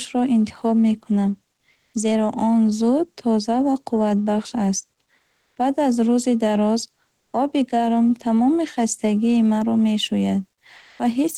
душро интихоб мекунам, зеро он зуд, тоза ва қувватбахш аст. Баъд аз рӯзи дароз, оби гарм тамоми хастагии маро мешӯяд ва ҳисси